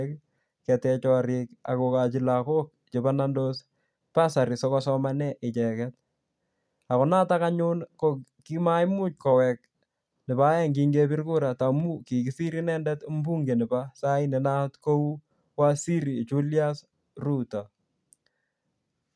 ketech korik, akokochi lagok che banandos bursary sikosomane icheket. Ako notok anyun, ko kimaimuch kowek nebo eng ngingepir kura ta amu kikisir inendet mbunge nebo sai ne naat sai kou waziri Julius Ruto